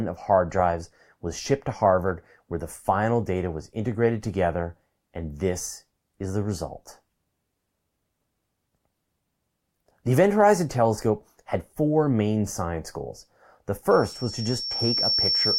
of hard drives was shipped to Harvard where the final data was integrated together and this is the result. The Event Horizon Telescope had four main science goals. The first was to just take a picture